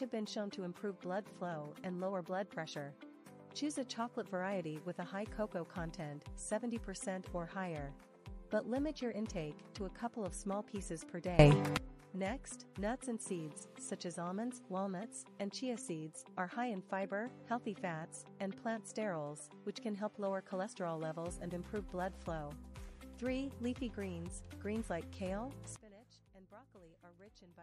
have been shown to improve blood flow and lower blood pressure. Choose a chocolate variety with a high cocoa content, 70% or higher. But limit your intake to a couple of small pieces per day. Next, nuts and seeds, such as almonds, walnuts, and chia seeds, are high in fiber, healthy fats, and plant sterols, which can help lower cholesterol levels and improve blood flow. 3. Leafy greens. Greens like kale, spinach, and broccoli are rich in